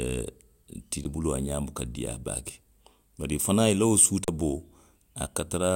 tilibiloo a ňaa muka ka diiyaa baake. Bari fanaŋ i la wo suuta boo. a ka tara